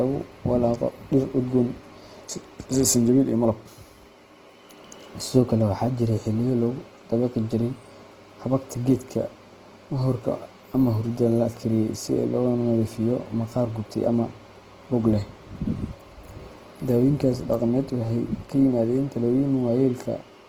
lagu walaaqo dhir udgoon sida sanjabiil iyo malab. Sidoo kale, waxaa jiray xilliyo lagu dabaqi jiray xabagta geedka moxorka ama hurdi la kariyey si loogu nadiifiyo maqaar gubtay ama boog leh. Daawooyinkaas dhaqameed waxay ka yimaadeen talooyin waayeelka